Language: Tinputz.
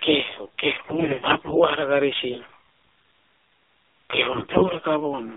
keh- o keh kuruh to vapeo oah raka rer sih. Keh o beor aka von.